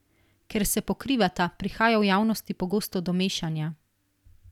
Ker se pokrivata, prihaja v javnosti pogosto do mešanja.